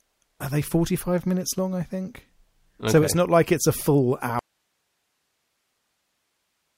are they 45 minutes long? I think. Okay. So it's not like it's a full hour